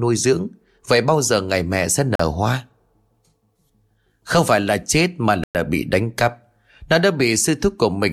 nuôi dưỡng Vậy bao giờ ngày mẹ sẽ nở hoa Không phải là chết mà là bị đánh cắp Nó đã bị sư thúc của mình